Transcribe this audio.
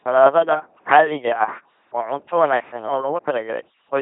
Baradhada caadiga ah waa cunto wanaagsan oo loogu talagalay